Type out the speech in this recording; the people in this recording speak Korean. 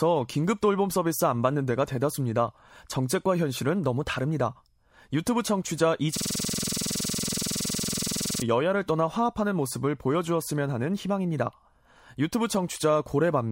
긴급 돌봄 서비스 안 받는 데가 대다수입니다. 정책과 현실은 너무 다릅니다. 유튜브 청취자 이진국님. 여야를 떠나 화합하는 모습을 보여주었으면 하는 희망입니다. 유튜브 청취자 고래밤님,